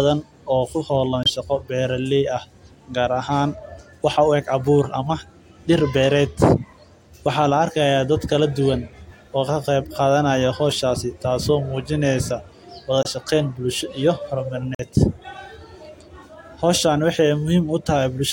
badan oo ku beeran meel waxaa la arkaaya dad badan oo ka qeyb qaatan waxaay muhiim utahay